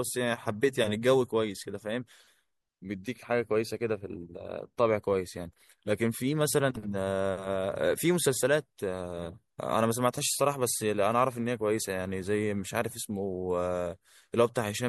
بس يعني حبيت يعني الجو كويس كده فاهم بيديك حاجه كويسه كده في ال- الطابع كويس يعني لكن في مثلا آه، آه، في مسلسلات آه، انا ما سمعتهاش الصراحه بس لا، انا اعرف ان هي كويسه يعني زي مش عارف اسمه آه، اللي هو بتاع هشام